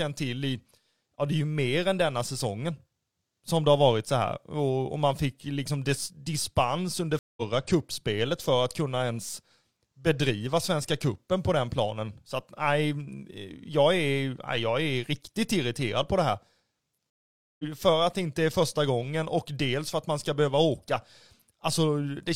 känt till i ja det är ju mer än denna säsongen som det har varit så här. Och, och man fick liksom dis dispens under förra kuppspelet för att kunna ens bedriva Svenska kuppen på den planen. Så att nej, jag är, nej, jag är riktigt irriterad på det här. är för att det inte är första gången och dels för att man ska behöva åka. Alltså det